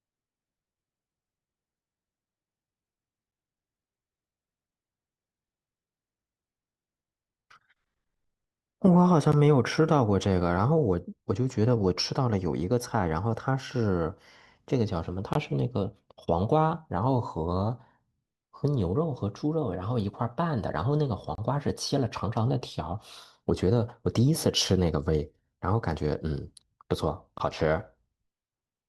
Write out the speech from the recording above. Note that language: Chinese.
我好像没有吃到过这个，然后我我就觉得我吃到了有一个菜，然后它是这个叫什么？它是那个黄瓜，然后和和牛肉和猪肉，然后一块儿拌的，然后那个黄瓜是切了长长的条儿我觉得我第一次吃那个味，然后感觉嗯不错，好吃。